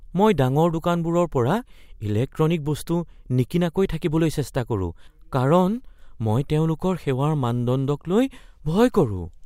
মই ডাঙৰ দোকানবোৰৰ পৰা ইলেক্ট্ৰনিক বস্তু নিকিনাকৈ থাকিবলৈ চেষ্টা কৰোঁ কাৰণ মই তেওঁলোকৰ সেৱাৰ মানদণ্ডকলৈ ভয় কৰোঁ।